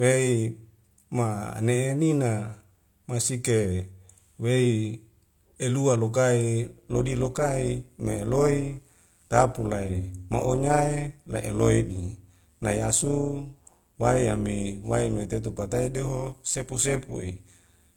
lei ma ne nina masike wei elua lukai lodi lokai me loi taku lai maonyae le'oloi mi nai asu wai ya mi wai metetu patai deho sepu sepu i